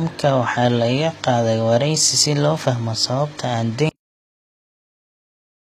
waxaa la iga qaaday wareysi si loo fahmo sababta aan deynta